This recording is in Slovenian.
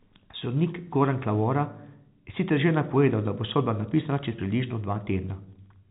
Sodnik Goran Klavora je sicer že napovedal, da bo sodba napisana čez približno dva tedna.